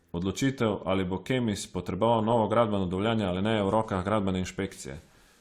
Odločitev, ali bo Kemis potreboval novo gradbeno dovoljenje ali ne, je v rokah gradbene inšpekcije.